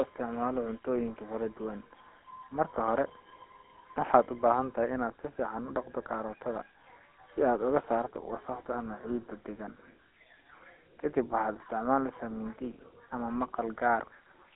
isticmaalo cuntooyin kala duwan. Marka hore, waxaad u baahan tahay inaad si fiican u dhaqdo karootada si aad uga saarto wasakhda ama ciidda ku dheggan. Kadib, waxaad isticmaashaa mindi ama maqal gaar